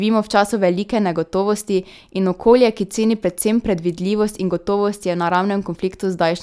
živimo v času velike negotovosti, in okolje, ki ceni predvsem predvidljivost in gotovost, je v naravnem konfliktu z zdajšnjo